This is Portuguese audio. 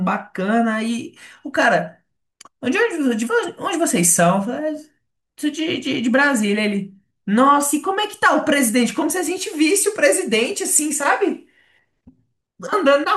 bacana. E o cara, onde, é onde, de vo- onde vocês são? Eu falei, "Ah, sou de, de, de Brasília. Ele, nossa, e como é que tá o presidente? Como se a gente visse o presidente, assim, sabe? Andando na